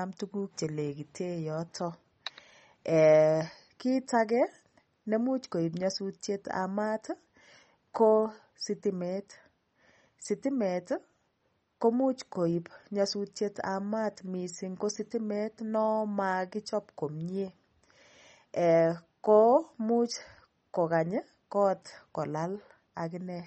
tuguk chelekite yoto kiit age nemuch koib nyosutyetab maat ko sitimet sitimet komuch koib nyosutyetab maat mising ko sitimet no makichop komyee komuch kokany kot kolal akine